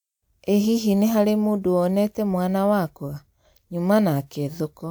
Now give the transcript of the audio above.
Ĩ hihi nĩ harĩ mũndũ wonete mwana wakwa? Nyuma nake thoko.